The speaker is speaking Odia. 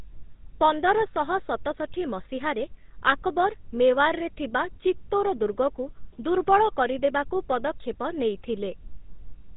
ପନ୍ଦରଶହ ସତଷଠି ମସିହାରେ, ଆକବର ମେୱାର୍‌ରେ ଥିବା ଚିତ୍ତୋର ଦୁର୍ଗକୁ ଦୁର୍ବଳ କରିଦେବାକୁ ପଦକ୍ଷେପ ନେଇଥିଲେ ।